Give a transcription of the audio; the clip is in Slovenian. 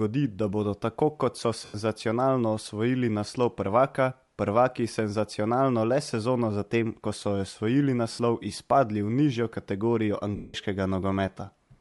zgodi, da bodo tako kot so senzacionalno osvojili naslov prvaka, prvaki senzacionalno le sezono zatem, ko so osvojili naslov, izpadli v nižjo kategorijo angleškega nogometa.